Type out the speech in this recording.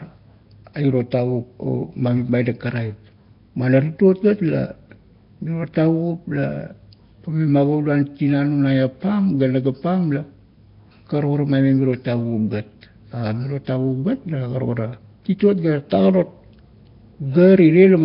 iro tavuk ma mitmaidang karaip, muana tituot gat la, miro tavukup la me mavauluan tinan un eap pam ga nagap pam la karukara maime miro tavukup gat, miro tavukup gat la karukara. tituot ga tatak arot gar irie la